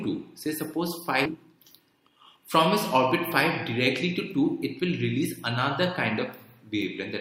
2 say suppose 5 2 from its orbit 5 directly to 2 it will release another kind of wavelength that